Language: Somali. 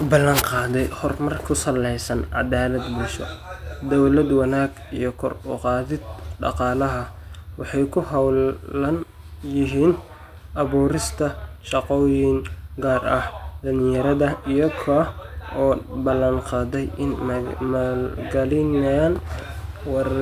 u ballanqaaday horumar ku saleysan cadaalad bulsho, dowlad wanaag, iyo kor u qaadidda dhaqaalaha. Waxay ku howlan yihiin abuurista shaqooyin gaar ahaan dhallinyarada, iyaga oo ballanqaaday inay maalgelinayaan